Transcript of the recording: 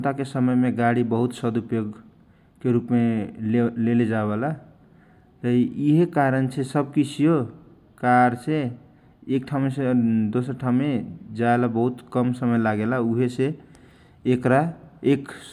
से दूसरा ठाउँ में जायला बहुत कम समय लागेला उहे से एकरा एक